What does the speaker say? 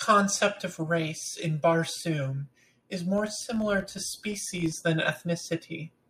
concept of race in Barsoom, is more similar to species than ethnicity.